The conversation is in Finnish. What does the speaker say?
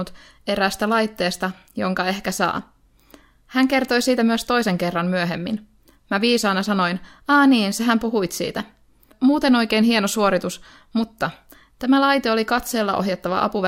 eräästä laitteesta, jonka ehkä saa. Hän kertoi siitä myös toisen kerran myöhemmin. Mä viisaana sanoin, aa niin, sehän puhuit siitä muuten oikein hieno suoritus, mutta tämä laite oli katseella ohjattava